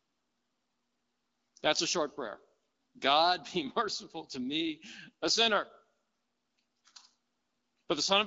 That's a short prayer. God be merciful to me, a sinner. But the Son of